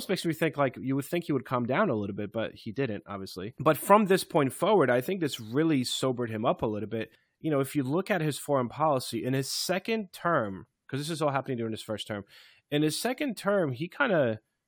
makes me think like you would think he would calm down a little bit, but he didn't, obviously. But from this point forward, I think this really sobered him up a little bit. You know, if you look at his foreign policy in his second term, because this is all happening during his first term, in his second term, he kind of